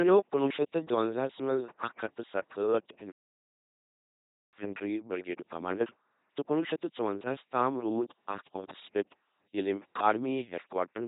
بنٛیوو کنۄہ شیتھ تہٕ دُۄنزاہ ہَس منٛز اکھ ہتھ ستہأٹھ انفنٹری بریگیڈُک کمانڈَر تہٕ کنۄہ شیتھ ژُۄنزاہَس تام روٗد اَتھ عہدَس پیٹھ ییٚلہ أمۍ آرمی ہیڈ کوارٹرَن